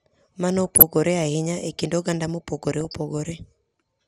Mano opogore ahinya e kind oganda mopogore opogore.